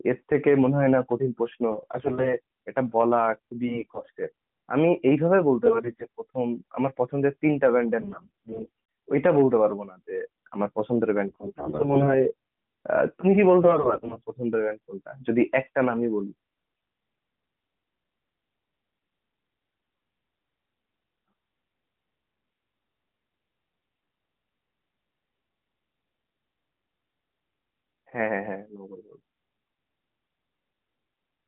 এর থেকে মনে হয় না কঠিন প্রশ্ন আসলে এটা বলা খুবই কষ্টের আমি এইভাবে বলতে পারি যে প্রথম আমার পছন্দের তিনটা ব্যান্ডের নাম আমি ওইটা বলতে পারবো না যে আমার পছন্দের ব্যান্ড কোনটা আমার মনে হয় আহ, তুমি কি বলতে পারবা তোমার পছন্দের ব্যান্ড কোনটা যদি একটা নামই বলি হ্যাঁ হ্যাঁ হ্যাঁ no বলবো।